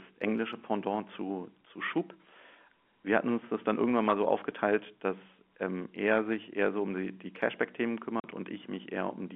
das englische Pendant zu, zu Schub. Wir hatten uns das dann irgendwann mal so aufgeteilt, dass ähm, er sich eher so um die, die Cashback-Themen kümmert und ich mich eher um